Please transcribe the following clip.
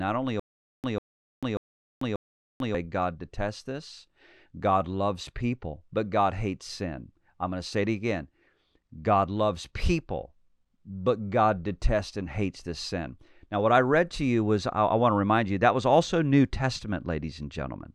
not only a say, God detests this, God loves people, but God hates sin? I'm going to say it again God loves people, but God detests and hates this sin. Now, what I read to you was, I, I want to remind you, that was also New Testament, ladies and gentlemen.